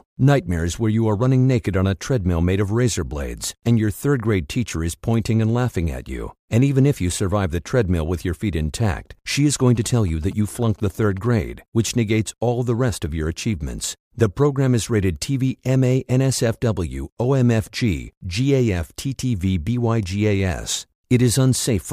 nightmares where you are running naked on a treadmill made of razor blades and your third grade teacher is pointing and laughing at you. And even if you survive the treadmill with your feet intact, she is going to tell you that you flunked the third grade, which negates all the rest of your achievements. The program is rated TV MA NSFW OMFG GAF TTV BYGAS. It is unsafe for